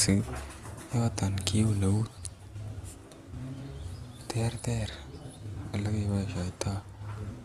ne noton kiuun neuut, terter elegeboishoitoo